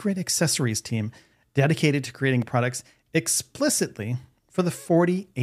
accessories team dedicated to creating products explicitly for the 48